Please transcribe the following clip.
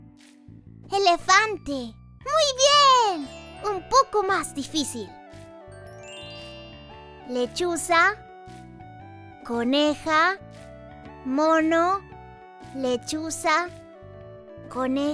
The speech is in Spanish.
¡Elefante! ¡Muy bien! Un poco más difícil. Lechuza, coneja, mono, lechuza, coneja,